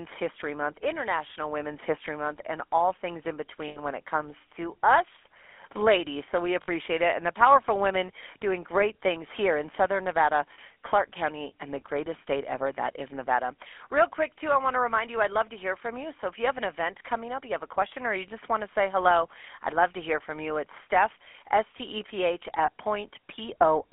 History Month, International Women's History Month, and all things in between when it comes to us ladies. So we appreciate it. And the powerful women doing great things here in Southern Nevada, Clark County, and the greatest state ever that is Nevada. Real quick, too, I want to remind you I'd love to hear from you. So if you have an event coming up, you have a question, or you just want to say hello, I'd love to hear from you. It's Steph, S T E P H, at point P O